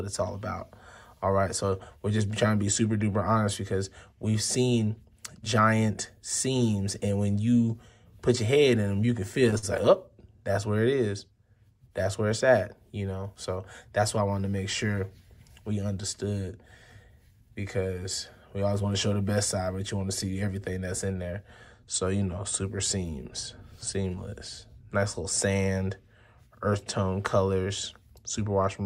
it's all about. All right. So we're just trying to be super duper honest because we've seen giant seams. And when you put your head in them, you can feel it's like, oh, that's where it is. That's where it's at, you know? So that's why I wanted to make sure we understood because we always want to show the best side, but you want to see everything that's in there. So, you know, super seams, seamless. Nice little sand, earth tone colors. Superwash merino